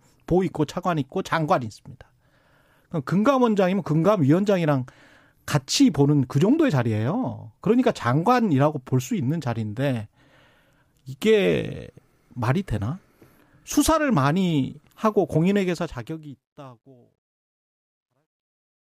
보 있고 차관이 있고 장관이 있습니다. 금감원장이면 금감위원장이랑 같이 보는 그 정도의 자리예요. 그러니까 장관이라고 볼 수 있는 자리인데 이게 말이 되나? 수사를 많이 하고 공인회계사 자격이 있다고 잘할 수 있을까요?